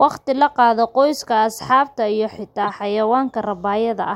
Waqti la qaado qoyska, asxaabta, iyo xitaa xayawaanka rabaayada